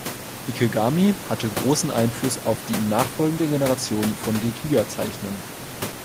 Ikegami hatte großen Einfluss auf die ihm nachfolgende Generation von Gekiga-Zeichnern.